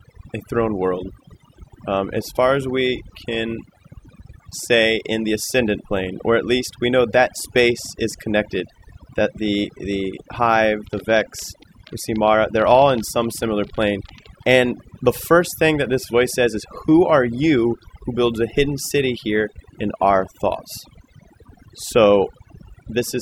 a throne world. Um, as far as we can say in the ascendant plane, or at least we know that space is connected. That the the hive, the vex, we see Mara, they're all in some similar plane, and the first thing that this voice says is, Who are you who builds a hidden city here in our thoughts? So this is